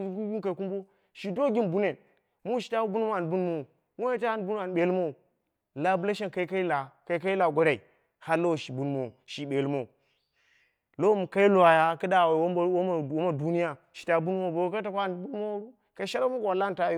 gung gung bo kumbo shi do gɨn bunnen mun shi tagha an bunmo wo mondin shang an bun an ɓellɨmowo la goro shimi kai kai iwa gorei har shi shi bunmowo lowo mɨ kai loya kɨdda a wai wom duniya an bunmowo bo wokai takau an bunmoworu kai sharap bo goko an taa